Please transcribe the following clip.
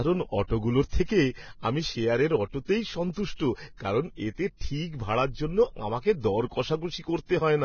অটোগুলোর থেকে, আমি শেয়ারের অটোতেই সন্তুষ্ট কারণ এতে ঠিক ভাড়ার জন্য আমাকে দর কষাকষি করতে হয়